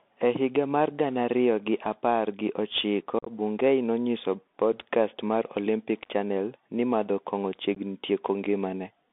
E higa mar gana ariyo gi apar gi ochiko, Bungei nonyiso podkast mar Olympic Chanel ni madho kong'o chiegni tieko ngimane.